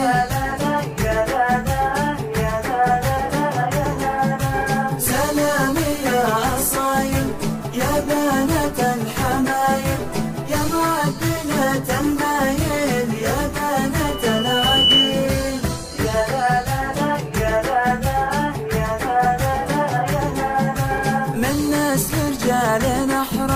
الحمايل يا معدنة يا العقيل يا لا لا لا يا لا لا يا لا لا من أحرار